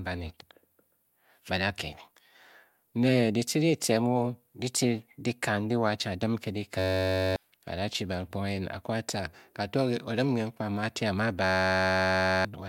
baned. ba da kped. ne ditu diitce mu diitce diikan ndi wo a chi a dim ke dikan. a da chi bankponghe eyen a kwu a tca kato onim kenkwua mu a-te amu abam